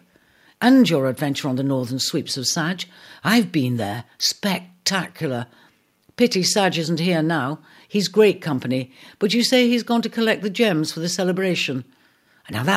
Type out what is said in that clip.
and your adventure on the northern sweeps of Saj. I've been there. Spectacular. Pity Saj isn't here now. He's great company, but you say he's gone to collect the gems for the celebration. Now that